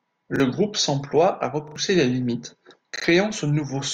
Le groupe s'emploie à repousser les limites, créant ce nouveau son,